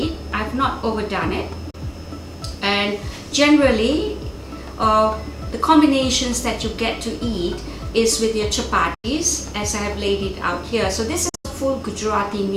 eat. I've not overdone it. And generally, uh, the combinations that you get to eat is with your chapatis as I have laid it out here. So this is a full Gujarati